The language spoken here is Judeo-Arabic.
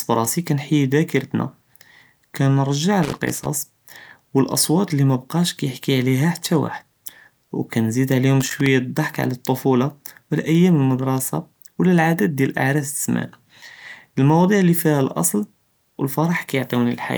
בראסי כנחי דכירתנא וכנרזע אלקצצ ולאצوات לי מאבקאתישׁ כיייחכי עליהא חתא ואחד، וכנזיד עליהום שוויה דח׳כ עלא טפות׳ולה ואיאם אלמדראסה ולא אלעאדאת דיאל אעראס זמאנ, אלמואצ׳יע לי פיהא לאצל ואלפרח כיעטונִי